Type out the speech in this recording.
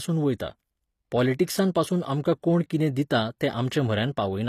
वयता, पॉलटिक्सांतपासून आमकां कोण कितें दिता तें आमचेम्हऱ्यान पावयनात.